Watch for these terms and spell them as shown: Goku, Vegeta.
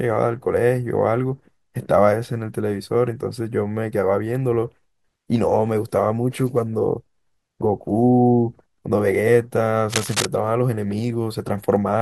llegaba al colegio o algo, estaba ese en el televisor, entonces yo me quedaba viéndolo y no, me gustaba mucho cuando Goku, cuando Vegeta, o sea, se enfrentaban a los enemigos, se transformaban